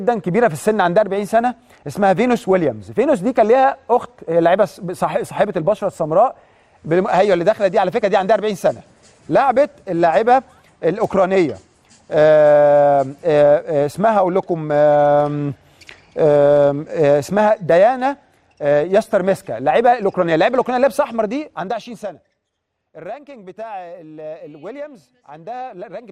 جدا كبيره في السن عندها 40 سنه اسمها فينوس ويليامز فينوس دي كان ليها اخت آه، لعيبه صاحبه البشره السمراء هي اللي داخله دي على فكره دي عندها 40 سنه لعبت اللاعبه الاوكرانيه اسمها اقول لكم اسمها ديانا ياستر ميسكا اللاعبه الاوكرانيه اللاعبه الاوكرانيه لابسه احمر دي عندها 20 سنه الرانكينج بتاع الويليامز عندها الرانك